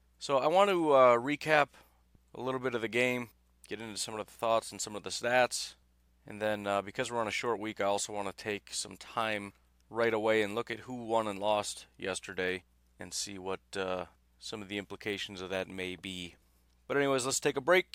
So I want to uh, recap a little bit of the game, get into some of the thoughts and some of the stats. And then uh, because we're on a short week, I also want to take some time right away and look at who won and lost yesterday and see what uh, some of the implications of that may be. But, anyways, let's take a break